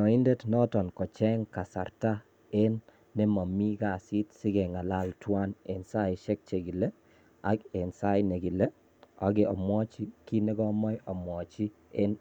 konyoindet Norton kocheng kasarta nemomi kasit sikengalal tuwan eng saisiek chekile, ak eng sait nekile ok omwochi kit nekomoche omwochii eng